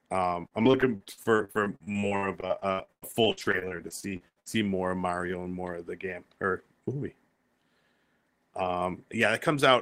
Um, I'm looking for, for more of a, a, a, full trailer to see see more of Mario and more of the game or movie. Um, yeah, that comes out